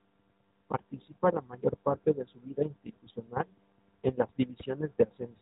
Participa la mayor parte de su vida institucional en las divisiones de ascenso.